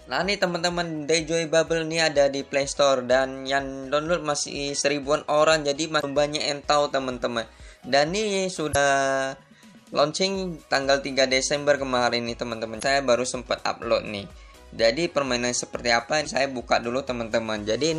Nah ini teman-teman Dayjoy Bubble ini ada di Play Store dan yang download masih seribuan orang jadi belum banyak yang tahu teman-teman. Dan ini sudah launching tanggal 3 Desember kemarin nih teman-teman saya baru sempat upload nih jadi permainan seperti apa saya buka dulu teman-teman jadi